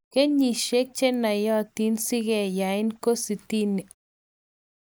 Kenyisyiek chenayatiin sikanyain ko sitini ak muut